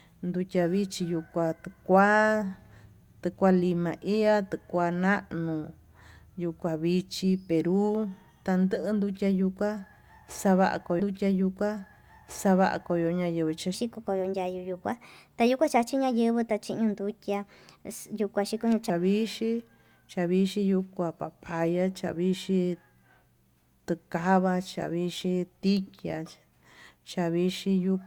Nduchia vichi tukua tukua, tuu lima iha tuu kua na'ano yuu kua vichi pero tando yukua yukua xa'a va'a kondo ñayenguo xhaxhiko koyo yuu kua tayo'ó yuu kua chachi koyo ña'a yeguó, tachiño yukia yuu chachiño kuyo xavii vixhi xavixhi yukua kaya tavixhí tukava xavixhi tikia xavixhi yuu